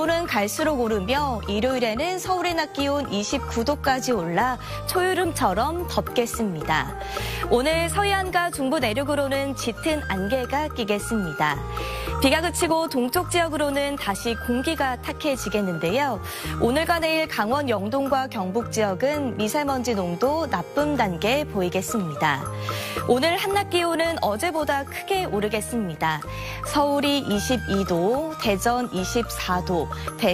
기온은 갈수록 오르며 일요일에는 서울의 낮 기온 29도까지 올라 초여름처럼 덥겠습니다. 오늘 서해안과 중부 내륙으로는 짙은 안개가 끼겠습니다. 비가 그치고 동쪽 지역으로는 다시 공기가 탁해지겠는데요. 오늘과 내일 강원 영동과 경북 지역은 미세먼지 농도 나쁨 단계 보이겠습니다. 오늘 한낮 기온은 어제보다 크게 오르겠습니다. 서울이 22도, 대전 24도,